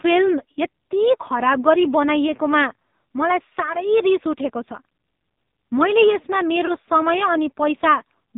Film यति खराब गरी बनाइएकोमा मलाई साह्रै रिस उठेको छ। मैले यसमा मेरो समय अनि पैसा